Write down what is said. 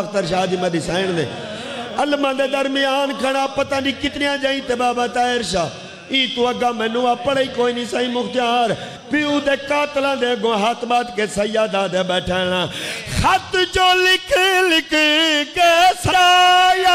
अख्तर शाह जी मदी साइन दे अलमा दे दरमियान खड़ा पता नहीं कितने जाई ते बाबा ताहिर शाह ई तू अगा मैनू अपने ही कोई नहीं सही मुख्तार प्यू दे कातलों के अगों हाथ बात के सैया दा दे बैठना खत चो लिख लिख के सदाया